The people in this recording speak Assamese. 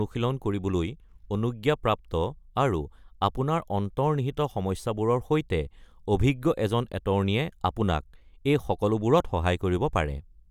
অনুশীলন কৰিবলৈ অনুজ্ঞাপ্ৰাপ্ত আৰু আপোনাৰ অন্তৰ্নিহিত সমস্যাবোৰৰ সৈতে অভিজ্ঞ এজন এটৰ্ণীয়ে আপোনাক এই সকলোবোৰত সহায় কৰিব পাৰে।